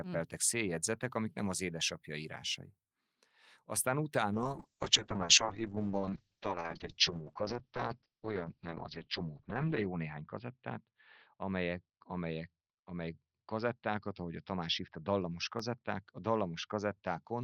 szerepeltek, hmm. széljegyzetek, amik nem az édesapja írásai. Aztán utána a Csetamás archívumban talált egy csomó kazettát, olyan nem azért csomót nem, de jó néhány kazettát, amelyek, amelyek, amelyek kazettákat, ahogy a Tamás hívta dallamos kazetták, a dallamos kazettákon